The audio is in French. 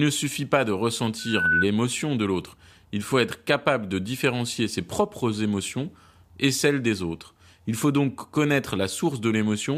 ne suffit pas de ressentir l'émotion de l'autre, il faut être capable de différencier ses propres émotions et celles des autres. Il faut donc connaître la source de l'émotion